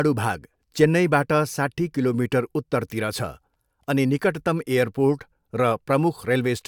भाग चेन्नईबाट साट्ठी किलोमिटर उत्तरतिर छ अनि निकटतम् एयरपोर्ट र प्रमुख रेलवे